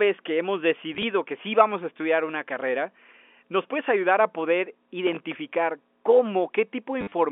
vez que hemos decidido que sí vamos a estudiar una carrera, ¿nos puedes ayudar a poder identificar cómo, qué tipo de